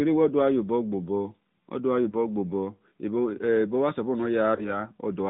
Widogha-yoboghobor wido gha ria-eria